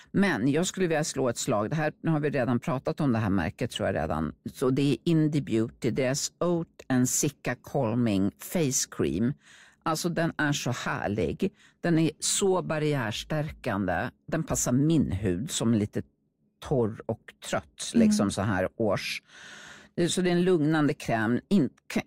Men jag skulle vilja slå ett slag, det här, nu har vi redan pratat om det här märket tror jag redan. Så det är Indie Beauty, deras Oat and Sika Calming Face Cream. Alltså den är så härlig. Den är så barriärstärkande. Den passar min hud som är lite torr och trött, mm. liksom så här års. Så det är en lugnande kräm, In,